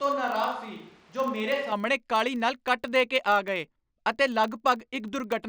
ਤੋਂ ਨਾਰਾਜ਼ ਸੀ ਜੋ ਮੇਰੇ ਸਾਹਮਣੇ ਕਾਹਲੀ ਨਾਲ ਕੱਟ ਦੇ ਕੇ ਆ ਗਏ ਅਤੇ ਲਗਭਗ ਇੱਕ ਦੁਰਘਟਨਾ